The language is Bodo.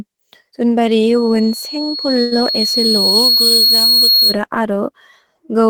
उन्सेन्ग् पुलो एसेलो गुजन्ग् बुतुर अरो।